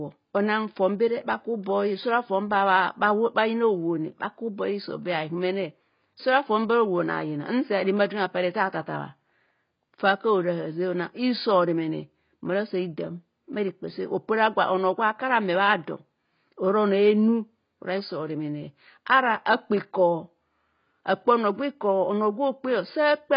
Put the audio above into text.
and fon bere bhaku boiro so ara fon ba bha yina hoowoone bha ku boii hiso be na ihumene so ora fon ba bhara howoone habhayina nzia remadon apa rethatha thabha fa aku ora habha zeng o. Onang hiso oremene mora sa hidaam bharekpasen opo ora ono gwe ara gwo bhaa don ora onoo a enu ora hiso oremene ara akpe onogwe ikor onoo gwe ookpe o sa akpe